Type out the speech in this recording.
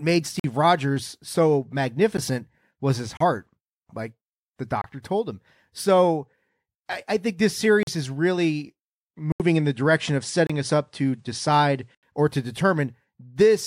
made Steve Rogers so magnificent was his heart, like the doctor told him. So I, I think this series is really moving in the direction of setting us up to decide or to determine this